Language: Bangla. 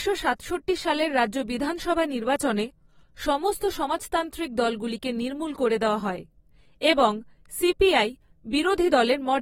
সাতষট্টি সালের রাজ্য বিধানসভা নির্বাচনে, সমস্ত সমাজতান্ত্রিক দলগুলিকে নির্মূল করে দেওয়া হয় এবং সিপিআই বিরোধী দলের